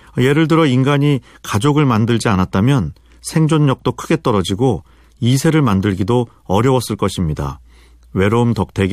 예를 들어 인간이 가족을 만들지 않았다면 생존력도 크게 떨어지고 이세를 만들기도 어려웠을 것입니다. 외로움 덕택에